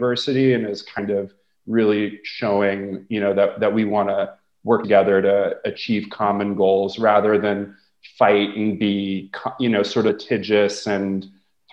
University and is kind of really showing, you know, that, that we want to work together to achieve common goals rather than fight and be, you know, sort litigious and